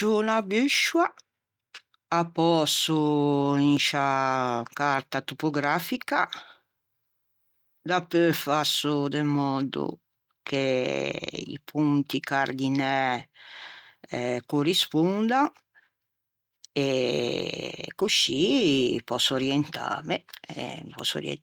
'na busciua a pöso in sciâ carta topografica dapeu fasso de mòddo che i ponti cardinæ corrispondan e coscì pòsso orientame, pòsso